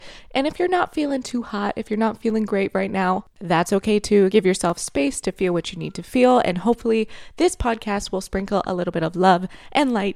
And if you're not feeling too hot, if you're not feeling great right now, that's okay too. Give yourself space to feel what you need to feel. And hopefully, this podcast will sprinkle a little bit of love and light